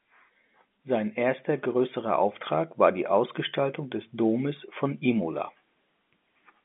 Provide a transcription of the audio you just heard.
Sein erster größerer Auftrag war die Ausgestaltung des Domes von Imola.